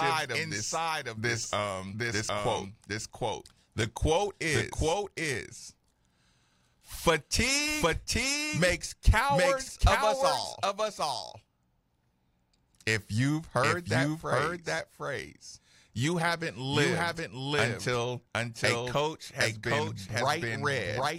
inside of this this um this quote. The quote is fatigue makes cowards of us all. If you've heard that phrase, you haven't lived until a coach has been bright